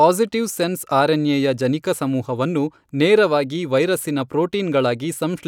positive sense ಆರ್ಎನ್ಎಯ ಜನಿಕ ಸಮೂಹವನ್ನು ನೇರವಾಗಿ ವೈರಸ್ಸಿನ ಪ್ರೋಟೀನ್ಗಳಾಗಿ